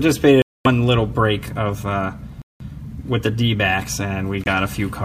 participated one little break of uh, with the D-backs, and we got a few